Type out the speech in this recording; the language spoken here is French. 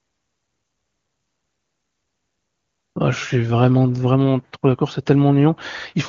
Ah, je suis vraiment, vraiment trop d'accord, c'est tellement ennuyant. Ils